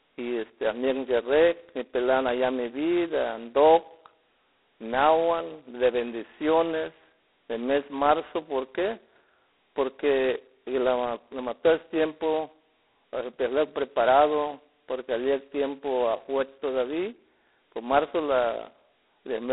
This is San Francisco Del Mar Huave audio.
y este ajmieck cherrec ñipelan allam mi vida andock meawan de bendiciones, mes marzo porque porque la- lamatuch tiempo ajperleck preparado porque alieck tiempo ajuet todavi o marzo